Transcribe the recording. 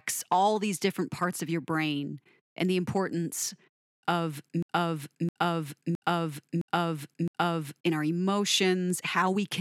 all these different parts of your brain and the importance of in our emotions, how we